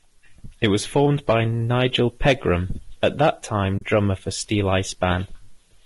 It was formed by Nigel Pegrum at that time drummer for Steeleye Span.